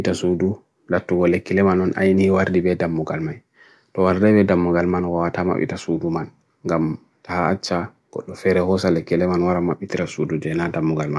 mabbitirgol ha dammugal, be wailita sai mabbita dammugal.